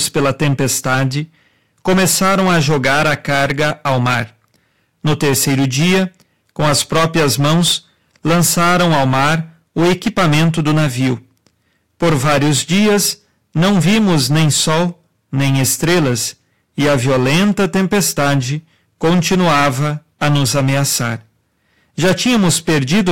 pela tempestade, começaram a jogar a carga ao mar. No terceiro dia, com as próprias mãos, lançaram ao mar o equipamento do navio. Por vários dias, não vimos nem sol, nem estrelas, e a violenta tempestade continuava a nos ameaçar. Já tínhamos perdido